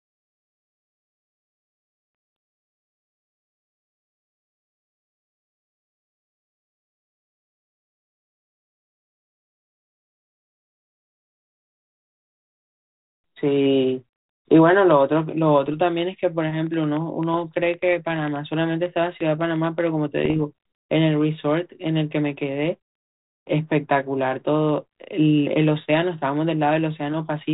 Sí. Y bueno, lo otro, lo otro también es que, por ejemplo, uno, uno cree que Panamá solamente está la ciudad de Panamá, pero como te digo, en el resort en el que me quedé, Espectacular todo. El, el océano, estábamos del lado del océano